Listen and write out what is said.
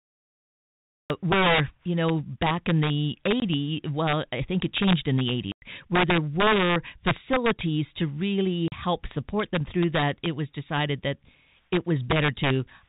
were, you know, back in the 80s, well, I think it changed in the 80s, where there were facilities to really help support them through that. It was decided that it was better to